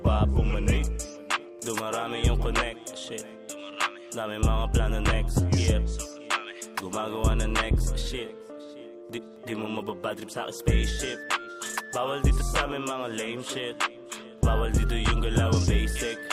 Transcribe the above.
baba, bumalik Dumarami yung connect, shit Dami mga plano next year Gumagawa na next, shit Di, di mo mababadrip sa spaceship Bawal dito sa amin mga lame shit Bawal dito yung galawang basic